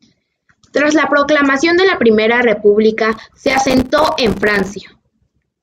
Tras la proclamación de la Primera República se asentó en Francia.